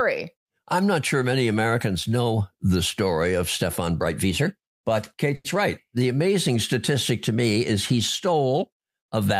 story. I'm not sure many Americans know the story of Stefan Breitwieser, but Kate's right. The amazing statistic to me is he stole a